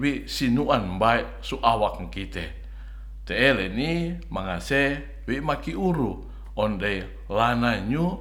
wi sinuan bae suawak nukite te'e leni makase wi'maki uru onde lanainyu